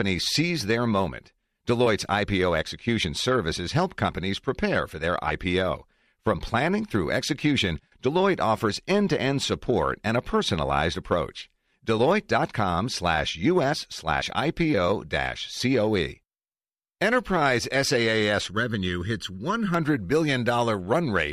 seize their moment. Deloitte's IPO execution services help companies prepare for their IPO. From planning through execution, Deloitte offers end-to-end support and a personalized approach. Deloitte.com slash US slash IPO dash COE. Enterprise SaaS revenue hits $100 billion run rate